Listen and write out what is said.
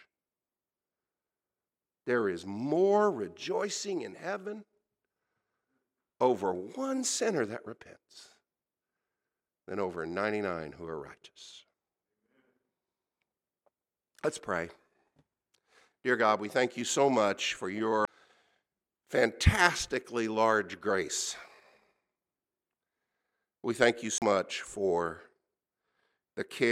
There is more rejoicing in heaven over one sinner that repents than over 99 who are righteous. Let's pray. Dear God, we thank you so much for your fantastically large grace. We thank you so much for the